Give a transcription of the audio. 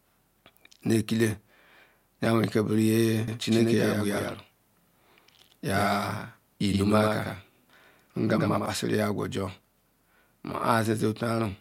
ajihea ma nha ellale ji na bia nu iblameze mukpazi agwa ofo ekili yan werakr buru nye chueke ya gweyeru ya yinum meka ngem ma kpasiri ya agwa oto mopu ah azi otuara